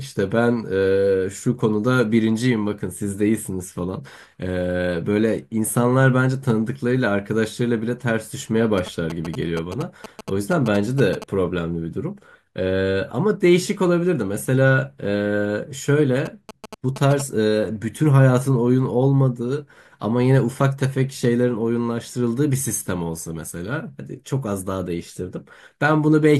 İşte ben e, şu konuda birinciyim bakın siz değilsiniz falan. E, böyle insanlar bence tanıdıklarıyla arkadaşlarıyla bile ters düşmeye başlar gibi geliyor bana. O yüzden bence de problemli bir durum. E, ama değişik olabilirdi. Mesela e, şöyle bu tarz e, bütün hayatın oyun olmadığı ama yine ufak tefek şeylerin oyunlaştırıldığı bir sistem olsa mesela. Hadi çok az daha değiştirdim. Ben bunu belki